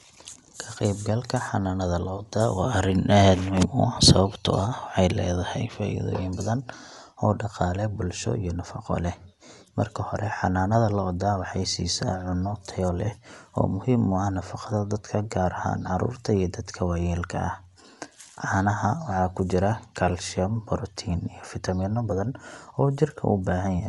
Ka qaybgalka xanaanada lo’da waa arrin aad muhiim u ah sababtoo ah waxay leedahay faa’iidooyin badan oo dhaqaale, bulsho iyo nafaqo leh. Marka hore, xanaanada lo’da waxay siisaa caano tayo leh oo muhiim u ah nafaqada dadka, gaar ahaan carruurta iyo dadka waayeelka ah. Caanaha waxa ku jira kalsiyum, borotiin iyo fiitamiino badan oo jirka u baahan